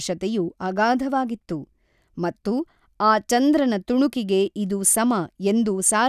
ಅಗಾಧವಾಗಿತ್ತು, ಮತ್ತು ಆ ಚಂದ್ರನ ತುಣುಕಿಗೆ ಇದು ಸಮ ಎಂದು